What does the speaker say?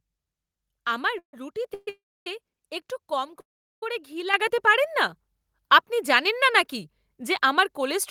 আমার রুটিতে একটু কম করে ঘি লাগাতে পারেন না? আপনি জানেন না নাকি যে আমার কোলেস্টেরল